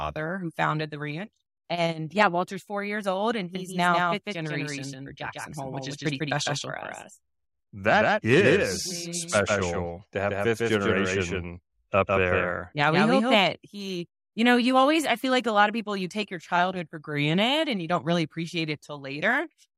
who founded the ranch. And yeah, Walter's four years old and he's now fifth generation for Jackson Hole, which is pretty special for us. That is mm-hmm. special to have fifth generation up there. Yeah, we hope that he, you know, you always, I feel like a lot of people, you take your childhood for granted and you don't really appreciate it till later.